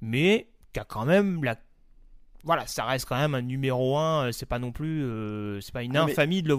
mais qui a quand même la voilà, ça reste quand même un numéro 1, euh, c'est pas non plus euh, c'est pas une ah, infamie de le